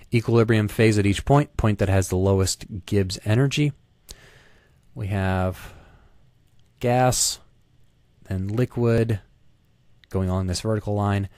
equilibrium phase at each point, point that has the lowest Gibbs energy. We have gas, then liquid, going along this vertical line.